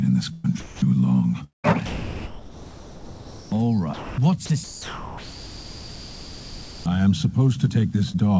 in this country too long. All right, what's this I am supposed to take this dog